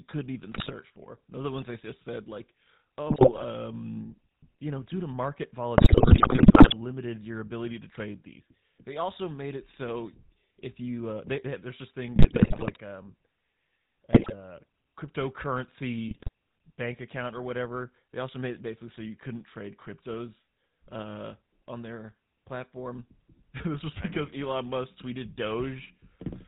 couldn't even search for. The other ones they just said like, oh, um, you know, due to market volatility, we've uh, limited your ability to trade these. They also made it so if you uh, they, they have, there's this thing that they have like um, a uh, cryptocurrency bank account or whatever. They also made it basically so you couldn't trade cryptos uh, on their platform. this was because Elon Musk tweeted Doge.